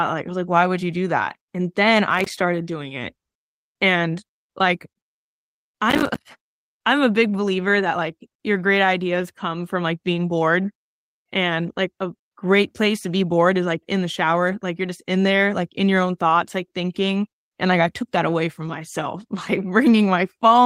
thought like I was like, why would you do that? And then I started doing it. And like I'm I'm a big believer that like your great ideas come from like being bored and like a great place to be bored is like in the shower, like you're just in there like in your own thoughts, like thinking and like I took that away from myself, like bringing my phone